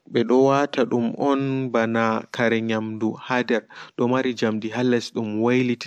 ɓedo wata dum on ɓana kare nyamdu haa nder domari jamdi ha less dum wailititta